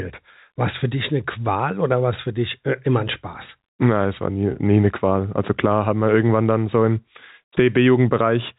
War es für dich eine Qual oder war es für dich äh, immer ein Spaß? Nein, es war nie, nie eine Qual. Also klar haben wir irgendwann dann so im cb jugendbereich